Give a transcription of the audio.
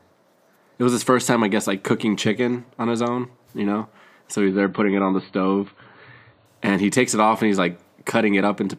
it was his first time, I guess, like cooking chicken on his own. You know, so he's there putting it on the stove, and he takes it off and he's like cutting it up into